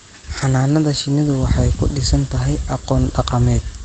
Xannaanada shinnidu waxay ku dhisan tahay aqoon dhaqameed.